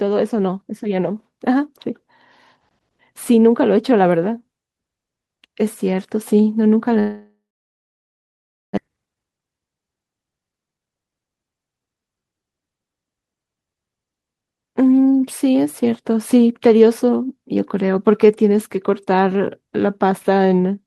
todo eso, no, eso ya no. Ajá, sí. Sí, nunca lo he hecho, la verdad. Es cierto, sí, no, nunca la Mm, sí, es cierto, sí, tedioso, yo creo, porque tienes que cortar la pasta en